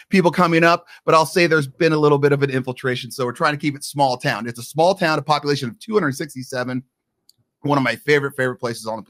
people coming up, but I'll say there's been a little bit of an infiltration. So we're trying to keep it small town. It's a small town, a population of 267 one of my favorite, favorite places on the